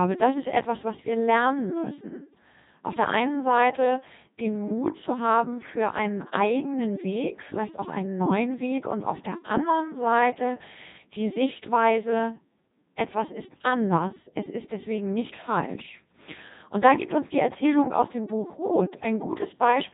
Das ist etwas, was wir lernen müssen auf der einen Seite den Mut zu haben für einen eigenen Weg, vielleicht auch einen neuen Weg und auf der anderen Seite die Sichtweise, etwas ist anders, es ist deswegen nicht falsch. Und da gibt uns die Erzählung aus dem Buch Ruth ein gutes Beispiel